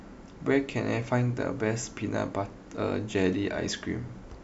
where can I find the best Peanut Butter Jelly Ice cream